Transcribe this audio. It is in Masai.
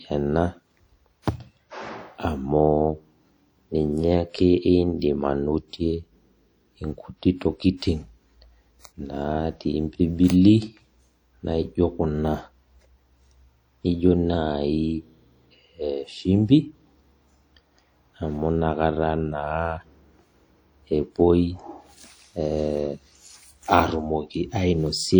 ena amu ninye ake idim anotie nkuti tokitin natii mbirbili naijo kuna. Naijo najii ee shumbi, amu inakata naa epuoi aatumoki ainosie